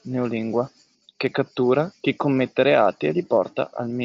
(Neolingua) che cattura chi commette reati e li porta al